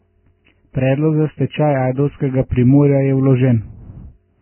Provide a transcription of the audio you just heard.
Predlog za stečaj ajdovskega Primorja je vložen.